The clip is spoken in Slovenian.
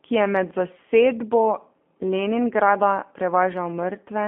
ki je med zasedbo Leningrada prevažal mrtve